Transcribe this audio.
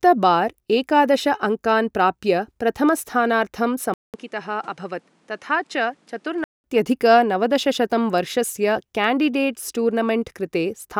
bar एकादश अङ्कान् प्राप्य प्रथमस्थानार्थं समाङ्कितः अभवत् तथा च चतुर्नवत्यधिक नवदशशतं वर्षस्य क्याण्डिडेट्स् टूर्नमेण्ट् कृते